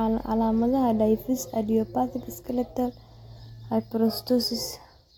calaamadaha Diffuse idiopathic skeletal hyperostosis?